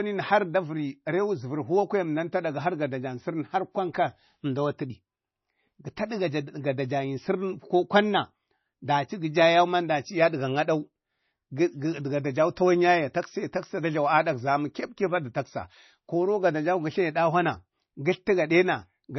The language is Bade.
duwonni har da vəri əzvər kwaya har əmdau ətlaga gadajan sərən harkwanka əmdau tədi. Gə taɗi gadajayi sərən ko kwanma dachi gəja yauma gəja iəɗga aɗau gadajan tawan yaye ya taksani, ya taksa da jlawi aɗak zamau. Ya ɗahwana, gatlta gaɗena,